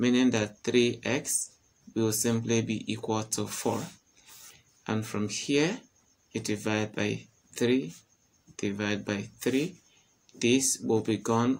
meaning that 3x will simply be equal to 4. And from here, you divide by 3, divide by 3. This will be gone